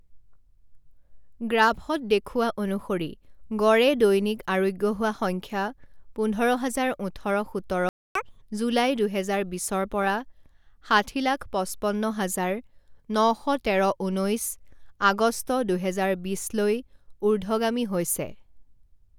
গ্ৰাফত দেখুওৱা অনুসৰি গড়ে দৈনিক আৰোগ্য হোৱা সংখ্যা পোন্ধৰ হাজাৰ ওঠৰ সোতৰ জুলাই দুহেজাৰ বিছৰ পৰা ষাঠি লাখ পঁচপন্ন হাজাৰ ন শ তেৰ ঊনৈছ আগষ্ট দুহেজাৰ বিছ লৈ ঊৰ্ধগামী হৈছে।